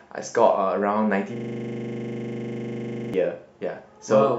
I scored around ninety year ya so